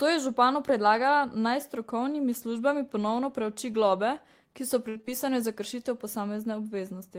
je županu predlagala, naj s strokovnimi službami ponovno preuči globe, ki so predpisane za kršitev posamezne obveznosti.